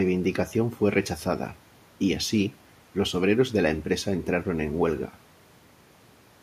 reivindicación fue rechazada y, así, los obreros de la empresa entraron en huelga.